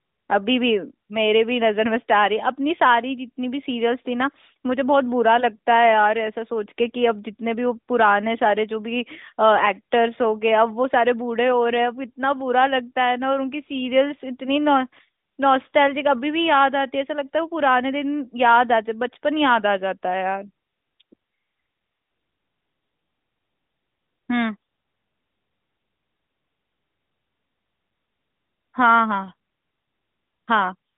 अभी भी मेरे भी नजर में स्टार ही अपनी सारी जितनी भी सीरियल्स थी ना मुझे बहुत बुरा लगता है यार ऐसा सोच के कि अब जितने भी वो पुराने सारे जो भी एक्टर्स हो गए अब वो सारे बूढ़े हो रहे हैं अब इतना बुरा लगता है ना और उनकी सीरियल्स इतनी नॉ नॉस्टैल्जिक अभी भी याद आती है ऐसा लगता है वो पुराने दिन याद आते बचपन याद आ जाता है यार हम्म हाँ हाँ हाँ